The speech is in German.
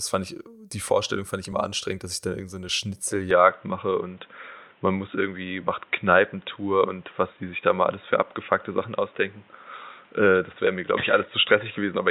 das fand ich, die Vorstellung fand ich immer anstrengend, dass ich dann irgendeine so eine Schnitzeljagd mache und man muss irgendwie, macht Kneipentour und was die sich da mal alles für abgefuckte Sachen ausdenken. Äh, das wäre mir, glaube ich, alles zu stressig gewesen, aber